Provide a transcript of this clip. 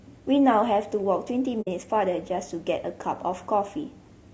we now have to walk twenty minutes farther just to get a cup of coffee